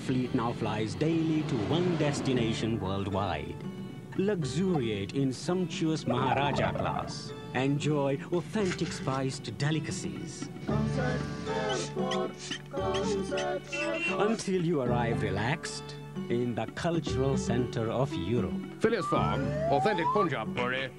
fleet now flies daily to one destination worldwide. Luxuriate in sumptuous Maharaja class. Enjoy authentic spiced delicacies. Until you arrive relaxed, in the cultural center of Europe. Phileas Fogg, authentic Punjab puri,